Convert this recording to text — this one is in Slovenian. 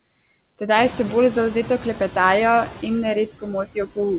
Tedaj še bolj zavzeto klepetajo in neredko motijo pouk.